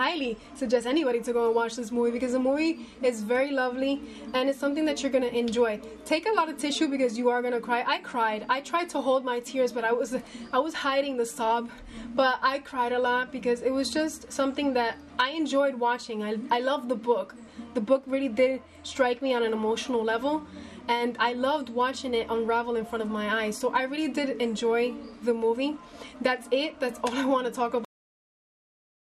highly suggest anybody to go and watch this movie because the movie is very lovely and it's something that you're gonna enjoy take a lot of tissue because you are gonna cry I cried I tried to hold my tears but I was I was hiding the sob but I cried a lot because it was just something that I enjoyed watching I, I love the book the book really did strike me on an emotional level and I loved watching it unravel in front of my eyes so I really did enjoy the movie that's it that's all I want to talk about